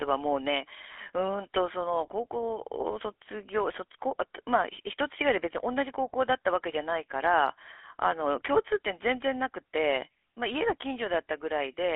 とはもうね、うーんと、その、高校を卒業、卒高、あとまあ、ひ一つ違いで別に同じ高校だったわけじゃないから、あの、共通点全然なくて、まあ、家が近所だったぐらいで、